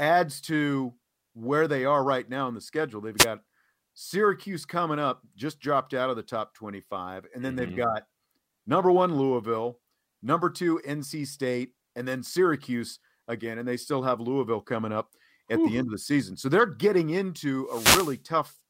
adds to where they are right now in the schedule, they've got Syracuse coming up, just dropped out of the top twenty-five, and then mm-hmm. they've got number one Louisville, number two NC State, and then Syracuse again, and they still have Louisville coming up at the end of the season. So they're getting into a really tough